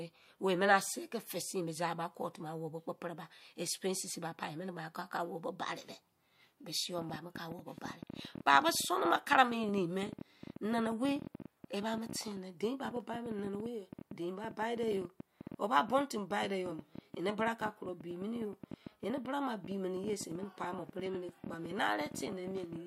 mene ase ke fe sin suwagan ban ko timi owobo kpo pre ba expenses ba pai emene ba ka ke owobo barede mese you cobake owoba barede. Ba bo sun-nama kere mi erin me nanawei eba mo teni, dein ba bade o wuba bonu timi bade o, ene bra ka kru bi mini yo, bra ma bi mini ye se emene paimo pre mene ke gba mo. Ene ere ten ne bi